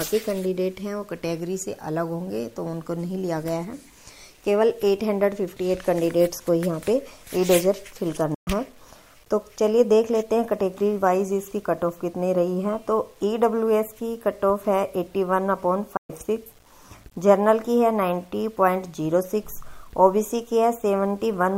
बाकी कैंडिडेट हैं वो कैटेगरी से अलग होंगे तो उनको नहीं लिया गया है केवल 858 कैंडिडेट्स को यहाँ पे ई डेजर फिल करना है तो चलिए देख लेते हैं कैटेगरी वाइज इसकी कट ऑफ कितनी रही है तो ई डब्ल्यू एस की कट ऑफ है eighty one upon five six general की है ninety point zero six O B C की है सेवेंटी वन